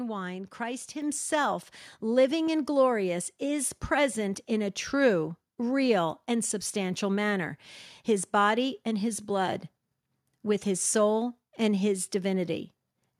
wine christ himself living and glorious is present in a true real, and substantial manner his body and his blood, with his soul and his divinity.